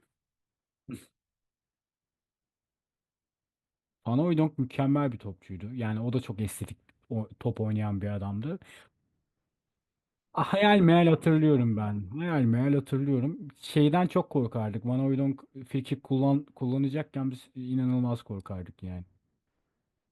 Panayoidong mükemmel bir topçuydu. Yani o da çok estetik o- top oynayan bir adamdı. Ah, Hayal meyal hatırlıyorum ben. Hayal meyal hatırlıyorum. Şeyden çok korkardık. Panayoidong frikik kullan, kullanacakken biz inanılmaz korkardık yani.